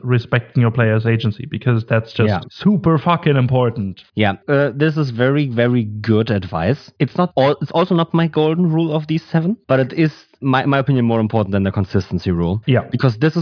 respecting your player's agency because that's just yeah. super fucking important. Yeah, uh, this is very very good advice. It's not all. It's also not my golden rule of these seven, but it is my my opinion more important than the consistency rule. Yeah, because this is